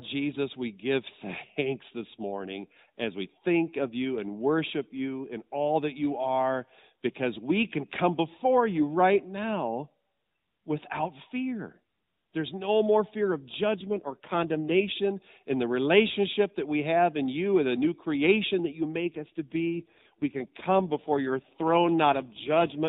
Jesus, we give thanks this morning as we think of you and worship you in all that you are, because we can come before you right now without fear. There's no more fear of judgment or condemnation in the relationship that we have in you and the new creation that you make us to be. We can come before your throne not of judgment,